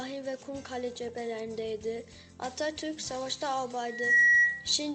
ve Kumkale cephelerindeydi. Atatürk savaşta albaydı. Şimdi